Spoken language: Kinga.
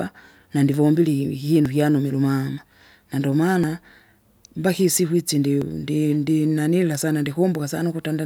nandivombiliwi ikinu kyanumile umama. Nandomana, mbaka isiku itsindiu ndi- ndinanila sana ndikumbuka sana ukutandanaka,